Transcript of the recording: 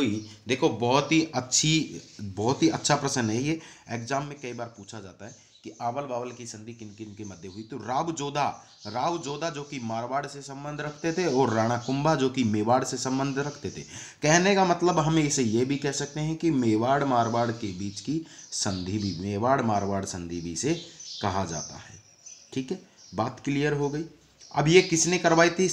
हुई देखो बहुत ही अच्छी बहुत ही अच्छा प्रश्न है ये एग्जाम में कई बार पूछा जाता है कि आवल बावल की संधि किन किन के मध्य हुई तो राव जोधा राव जोधा जो कि मारवाड़ से संबंध रखते थे और राणा कुंभा जो कि मेवाड़ से संबंध रखते थे कहने का मतलब हम इसे ये भी कह सकते हैं कि मेवाड़ मारवाड़ के बीच की संधि भी मेवाड़ मारवाड़ संधि भी इसे कहा जाता है ठीक है बात क्लियर हो गई अब ये किसने करवाई थी